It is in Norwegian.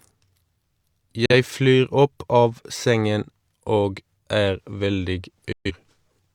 - Jeg flyr opp av sengen og er veldig yr.